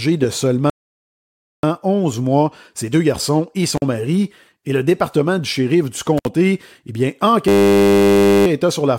de seulement 11 mois, ses deux garçons et son mari et le département du shérif du comté eh bien, enquêta sur